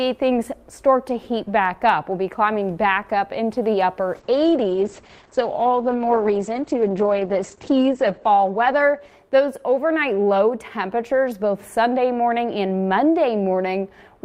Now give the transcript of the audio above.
see things start to heat back up. We'll be climbing back up into the upper 80s, so all the more reason to enjoy this tease of fall weather. Those overnight low temperatures both Sunday morning and Monday morning